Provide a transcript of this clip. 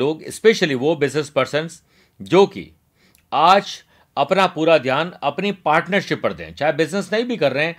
लोग स्पेशली वो business person जो कि आज अपना पूरा ध्यान अपनी पार्टनरशिप पर दें चाहे बिजनेस नहीं भी कर रहे हैं